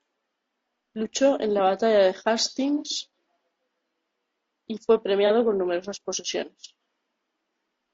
Luchó en la Batalla de Hastings y fue premiado con numerosas posesiones.